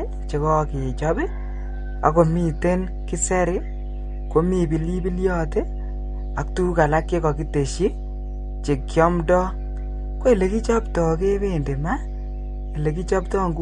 chekokechop ak komiten kiseri komii pilipiliot ak tukuk alak chekokitesyi chekiomndo, ko elekichopto kependi maa, elekichopto